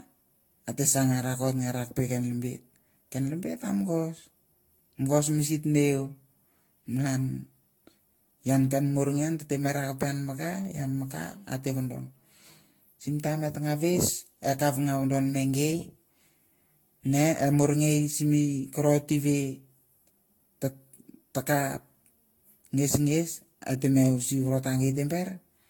te me sa nge rakot nge rakpe ken lembet, ken lembet a mogos, mogos misitneu malan ian ken morngei an tete me rakpe ian mi ka ate vodon, sim taim et nga ves e kap nga vodonme gei, ne e morngei simi korot ive ta takap nges ete me visi vorota gei tem ber